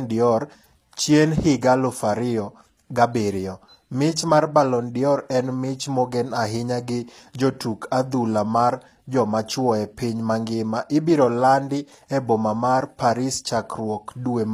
d'or, chien higa 2007. Mich mar Ballon d'Or - en mich mogen ahinya gi jotuk adhula mar joma chuo e piny ngima ibiro landi e boma mar Paris chakruok dwe